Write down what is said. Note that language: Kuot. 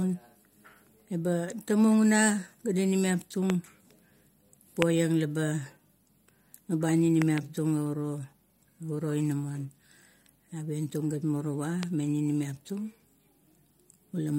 un, eba tamung una ga ninimiap tung, poiang leba noba ninimiap tung nauro uro inamon. Avien tung ga morowa me ninimiap tung la